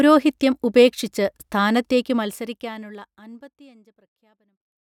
പൗരോഹിത്യം ഉപേക്ഷിച്ച് സ്ഥാനത്തേക്കു മത്സരിക്കാനുള്ള അൻപത്തിയഞ്ച് പ്രഖ്യാപനം